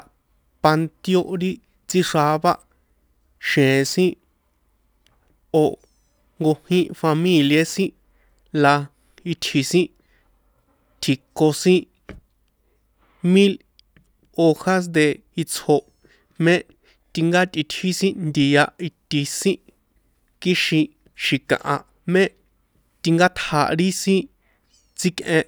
pantion ri tsíxravá xjee̱n sin o̱ jnkjín familia sin la itji̱ sin tji̱ko sin mil hojas de itsjo mé tinkátꞌitjí sin ntia̱ iti sin kixin xi̱kaha mé tinkátja ri sin tsíkꞌen.